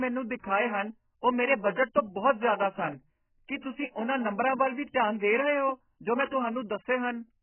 ਮੈਨੂੰ ਦਿਖਾਏ ਹਨ ਉਹ ਮੇਰੇ ਬਜਟ ਤੋਂ ਬਹੁਤ ਜ਼ਿਆਦਾ ਸਨ। ਕੀ ਤੁਸੀਂ ਉਨ੍ਹਾਂ ਨੰਬਰਾਂ ਵੱਲ ਵੀ ਧਿਆਨ ਦੇ ਰਹੇ ਹੋ ਜੋ ਮੈਂ ਤੁਹਾਨੂੰ ਦੱਸੇ ਹਨ?